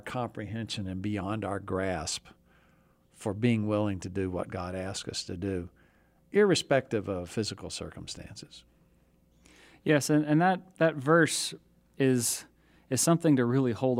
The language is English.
comprehension and beyond our grasp for being willing to do what God asks us to do, irrespective of physical circumstances. Yes, and, and that, that verse is, is something to really hold